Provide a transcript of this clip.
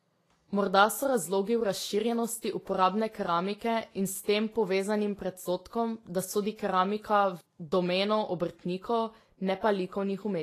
Morda so razlogi v razširjenosti uporabne keramike in s tem povezanim predsodkom, da sodi keramika v domeno obrtnikov, ne pa likovnih